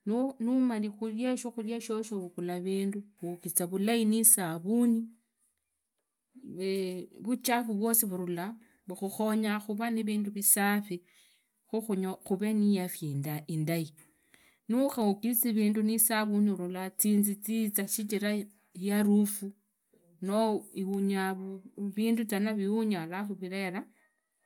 numari khuria shikhuria shosho uvuguria vindu wogiza vulai nisavuni. vuchafu rwosi vurula. vukhonya khuvaa nivindu visafi. khuvee niafia indai nughaogize isavuni na vindu ulola zinzi ziza shichira rizaa muharufuu noo vindu zanaa viunyaa alafu virevaa